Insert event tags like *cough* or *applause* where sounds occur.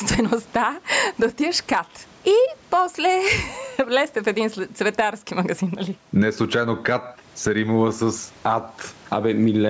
мъжествеността. *laughs* Да отидеш КАТ. И после *laughs* влезте в един цветарски магазин, нали? Не случайно кат се римува с ад. Абе, Милена,